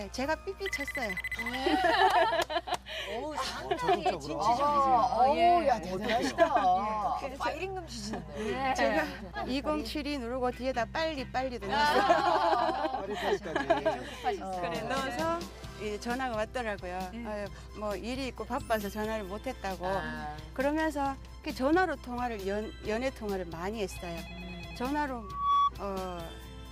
제가 삐삐 쳤어요. 오, 아. 아, 상당히 그렇죠, 그렇죠. 진취적이세요. 아, 아, 예. 아주 잘하시다. 파이링 넘치시는데. 제가 2072 누르고 뒤에다 빨리 빨리 눌렀어요. 아. 네. 네. 어. 그래 넣어서 이 전화가 왔더라고요. 네. 아유, 뭐 일이 있고 바빠서 전화를 못했다고. 아. 그러면서 전화로 통화를 연, 연애 통화를 많이 했어요. 음. 전화로 어.